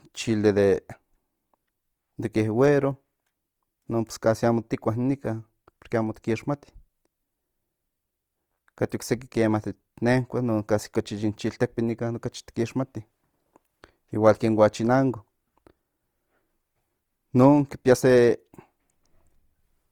chili de ke güero inon casi amo tikua in nikan porque amo ti kixmati kate ocseki kema det nenkua inon casi ocachi yin chiltekpin nikan ocachi ti kixmati igual ken huachinango inon pía se